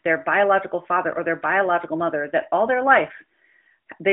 their biological father or their biological mother, that all their life